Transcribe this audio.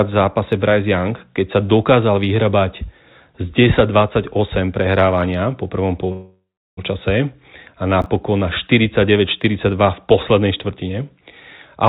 v zápase Bryce Young, keď sa dokázal vyhrabať z 10-28 prehrávania po prvom polčase a napokon na 49-42 v poslednej štvrtine.